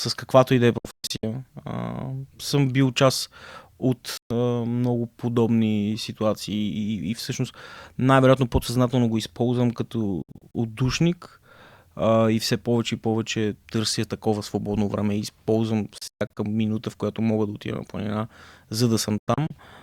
с каквато и да е професия, а, съм бил част от а, много подобни ситуации и, и всъщност най-вероятно подсъзнателно го използвам като отдушник а, и все повече и повече търся такова свободно време и използвам всяка минута, в която мога да отида на планина, за да съм там. А,